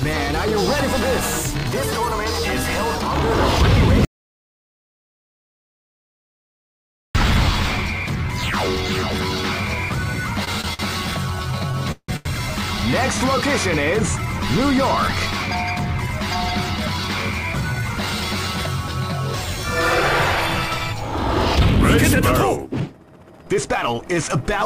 man, are you ready for this? This tournament is held under the regulations. Next location is New York. This battle is about